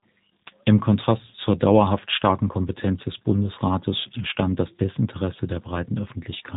Im Kontrast zur dauerhaft starken Kompetenz des Bundesrates stand das Desinteresse der breiten Öffentlichkeit.